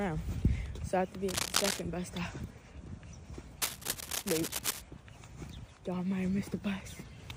around. So I have to be at the second bus stop. Wait. Y'all might have missed the bus.